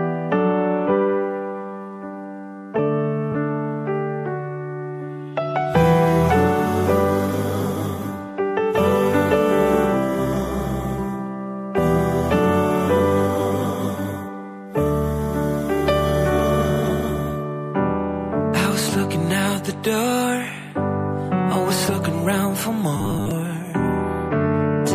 looking out the door, always looking round for more.